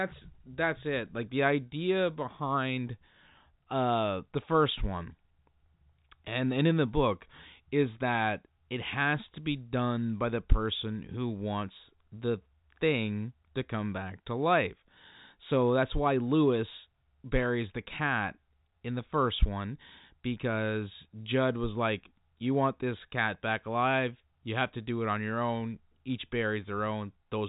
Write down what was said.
that's that's it. Like the idea behind uh the first one and and in the book is that it has to be done by the person who wants the thing to come back to life. So that's why Louis buries the cat in the first one because Jud was like, You want this cat back alive? You have to do it on your own. Each bear is their own. Those